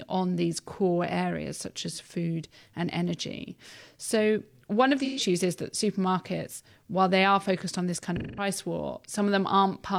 on these core areas such as food and energy. So one of issues is that supermarkets, while they are focused on this kind price war, some of them aren't